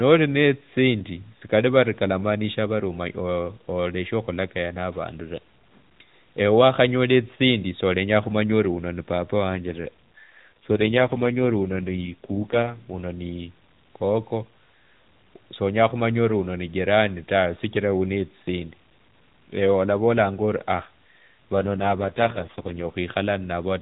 Noli netsisendi sikali vari kalamaanisha vari oleshe khulakaya na avandu ta. Ewe wakhonyola etsisendi siolenya khumanya ori. wuno ni baba wange taa. Solenya khumanya ori wuno ni kuka. wuno ni koko solenya khumanya ori wuno nijirani tawe shijilo wunetsisendi ewewe olavolanga ori aah. vano nawatakha sukhunyela okhwikhala ninavo